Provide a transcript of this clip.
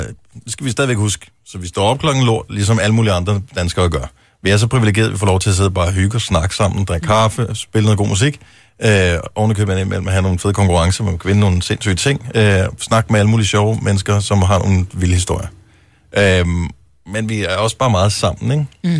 skal vi stadigvæk huske, så vi står op klokken lort, ligesom alle mulige andre danskere gør. Vi er så privilegerede, at vi får lov til at sidde og bare hygge og snakke sammen, drikke mhm. kaffe, spille noget god musik. Øh, ovenikøbet imellem at have nogle fede konkurrencer, man kan vinde nogle sindssyge ting. Øh, snakke med alle mulige sjove mennesker, som har nogle vilde historier. Øh, men vi er også bare meget sammen, ikke?